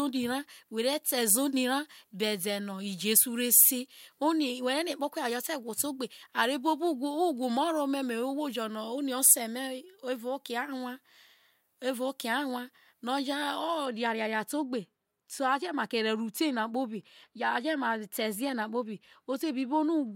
teze oni ra keme oni yo̱ oni beseno jesu re se whu me reho ome whu me